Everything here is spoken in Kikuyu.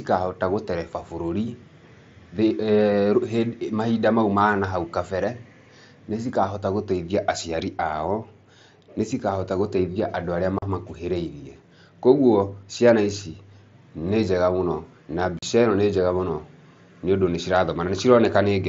cikahota gũtereba bũrũri mahinda mau ma nahau na kabere, nĩ cikahota gũteithia aciari ao, nĩ cikahota gũteithia andũ arĩa mamakuhĩrĩirĩe. Kuoguo ciana ici nĩ njega mũno na mbica ĩno nĩ njega mũno nĩ ũndũ nĩ cirathoma na nĩ cironeka nĩ